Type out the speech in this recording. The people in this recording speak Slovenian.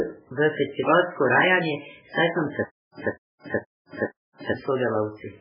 v festivalsko rajanje, saj sem se in sodelavci.